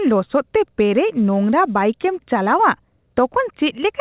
ᱞᱚᱥᱚᱫᱛᱮ ᱯᱮᱨᱮᱡ ᱱᱳᱝᱨᱟ ᱵᱟᱭᱤᱠᱮᱢ ᱪᱟᱞᱟᱣᱼᱟ ᱛᱚᱠᱷᱚᱱ ᱪᱮᱫ ᱞᱮᱠᱟ